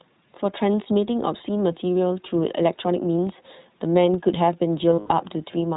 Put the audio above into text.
for transmitting obscene material through electronic means the man could have been jailed up to three